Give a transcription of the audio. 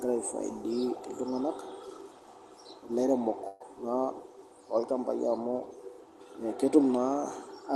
aifaidi iltung'anak ilairemok naa lolchmbai amu kidimu naa